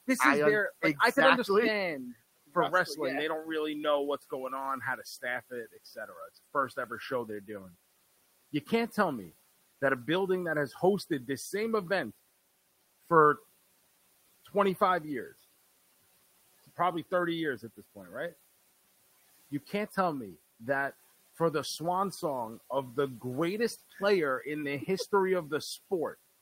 this is I their. like, exactly. I can understand for wrestling, wrestling yeah. they don't really know what's going on, how to staff it, etc. It's the first ever show they're doing. You can't tell me that a building that has hosted this same event for 25 years, probably 30 years at this point, right? You can't tell me that for the swan song of the greatest player in the history of the sport